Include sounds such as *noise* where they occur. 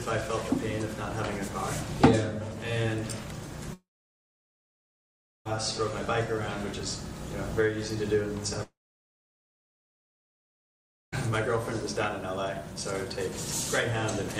if I felt the pain of not having a car. Yeah. And bus, rode my bike around, which is you know, very easy to do in Santa *clears throat* my girlfriend was down in LA, so I would take Greyhound and